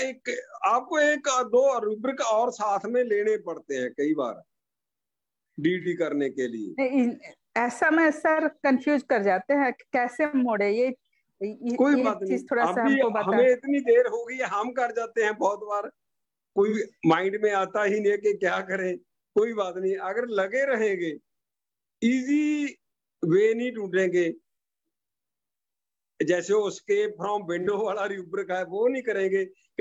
एक आपको एक दो रूब्रिक और साथ में लेने पड़ते हैं कई बार डीडी करने के लिए ऐसा में सर कंफ्यूज कर जाते हैं कैसे मोड़े ये कोई ये बात नहीं थोड़ा सा हमको हमें इतनी देर होगी हम कर जाते हैं बहुत बार कोई माइंड में आता ही नहीं कि क्या करें कोई बात नहीं अगर लगे रहेंगे इजी वे नहीं टूटेंगे जैसे उसके फ्रॉम विंडो वाला का है वो नहीं करेंगे कि